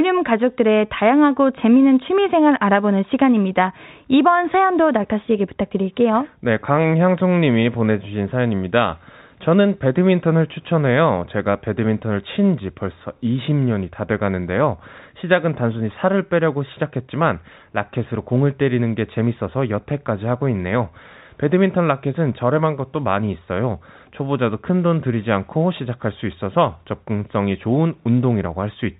볼륨 가족들의 다양하고 재미있는 취미생활 알아보는 시간입니다. 이번 사연도 낙타 씨에게 부탁드릴게요. 네, 강향숙 님이 보내주신 사연입니다. 저는 배드민턴을 추천해요. 제가 배드민턴을 친 지 벌써 20년이 다 돼가는데요. 시작은 단순히 살을 빼려고 시작했지만 라켓으로 공을 때리는 게 재밌어서 여태까지 하고 있네요. 배드민턴 라켓은 저렴한 것도 많이 있어요. 초보자도 큰 돈 들이지 않고 시작할 수 있어서 접근성이 좋은 운동이라고 할 수